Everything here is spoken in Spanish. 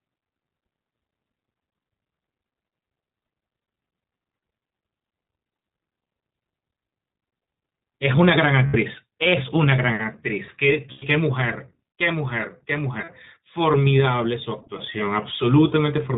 Es una gran actriz, es una gran actriz. Qué, qué, qué mujer, qué mujer, qué mujer. Formidable su actuación, absolutamente